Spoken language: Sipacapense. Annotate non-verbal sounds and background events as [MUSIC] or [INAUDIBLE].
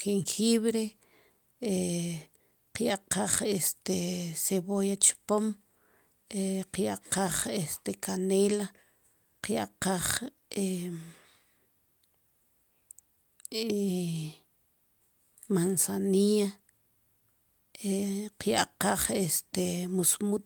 jengibre [HESITATION] tqyaqaj este cebolla chpom [HESITATION] qyaqaj este canela qyaqaj [HESITATION] manzanilla [HESITATION] qyaqaj este musmut